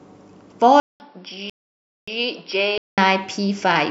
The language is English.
four G J nine P five